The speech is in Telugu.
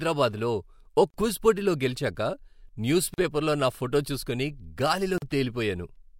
హైదరాబాద్లో ఓ క్విజ్ పోటీలో గెలిచాక, న్యూస్ పేపర్లో నా ఫోటో చూసుకుని గాలిలో తేలిపోయాను!.